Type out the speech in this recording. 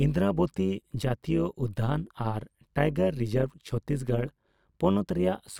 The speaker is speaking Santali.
ᱤᱱᱫᱨᱟᱵᱚᱛᱤ ᱡᱟᱛᱤᱭᱚ ᱩᱫᱽᱫᱟᱱ ᱟᱨ ᱴᱟᱭᱜᱟᱨ ᱨᱤᱡᱟᱨᱵᱷᱽ ᱪᱷᱚᱛᱛᱤᱥᱜᱚᱲ ᱯᱚᱱᱚᱛ ᱨᱮᱭᱟᱜ